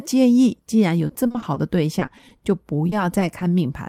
建议，既然有这么好的对象，就不要再看命盘